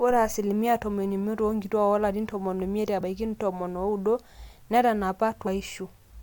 ore asilimia tomon oimiet oonkituak oolarin tomon oimiet mbaka tomon ooudo netanapa tuaishu